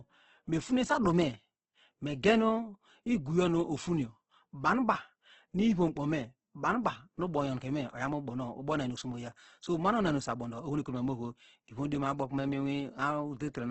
mefunese adume megan iguyonu ofun banuba nivomkpo me banuba nu ubonyokeme oyomu ubo onyamerey oso moya mamu onyane ewey oso aboyo ohonue ekotumanoho ivomdioma udetre